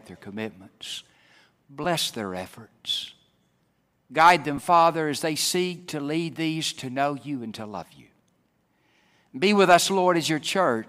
their commitments. Bless their efforts. Guide them, Father, as they seek to lead these to know you and to love you. Be with us, Lord, as your church.